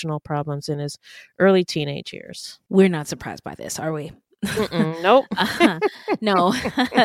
problems in his early teenage years. We're not surprised by this, are we? nope. uh, no.